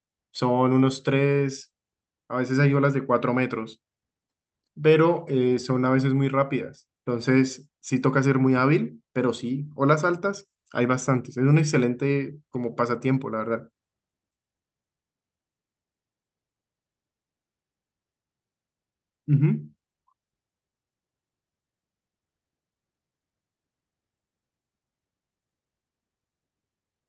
son unos tres, a veces hay olas de cuatro metros, pero eh, son a veces muy rápidas. Entonces, sí toca ser muy hábil, pero sí, olas altas, hay bastantes. Es un excelente como pasatiempo, la verdad. Ujú,